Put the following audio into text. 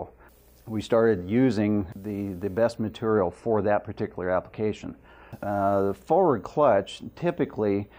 we started using the, the best material for that particular application. Uh, the forward clutch, typically